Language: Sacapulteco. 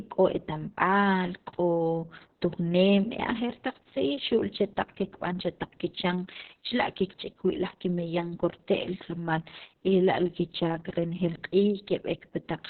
k'o no'jb'al, k'o tujneem e ajeer taq tziij xu' li chetaq kikb'an cha taq kichan chila' kichik wii' laj kimeyan korte'l rimal ela' kichaak renejeel q'iij keb'eek taq